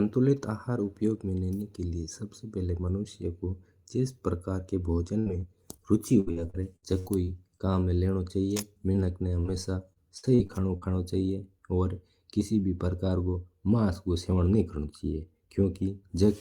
संतुलित भोजन लेवणा वास्ता जिण प्रकार का भोजन री रुचि हुवा करा है जको ही कम्म में लेवणो चाहिजा। मिणाक्क ना हमेसा सही खाणो खावणो चाहिजा और किसी भी प्रकार को मास्स रू सावण नहीं करणे चाहिजा। जको प्रकार